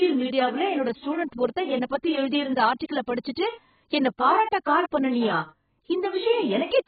மீடியாவுல என்னோட ஸ்டூடண்ட் ஒருத்தன் என்னை பத்தி எழுதியிருந்த ஆர்ட்டிகிளைப் படிச்சுட்டு என்னை பாராட்ட கால் பண்ணுனியா? இந்த விஷயம் எனக்கே